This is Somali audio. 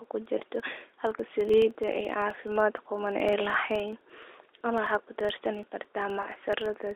kujirtoh halka salid cafimad quman aay lahan ama waxaa kuu darsanikartah. macsarad.